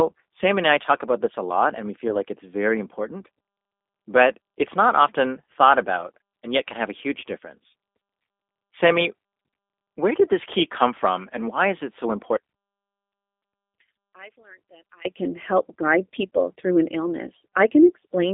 Sam and I talk about this a lot and we feel like it's very important, but it's not often thought about and yet can have a huge difference. Sammy, where did this key come from and why is it so important? I've learned that I can help guide people through an illness. I can explain